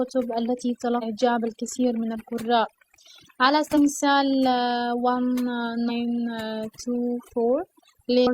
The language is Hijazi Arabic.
الكتب التي تلقى اعجاب الكثير من القراء. على المثال وان ناين تو فور لجورج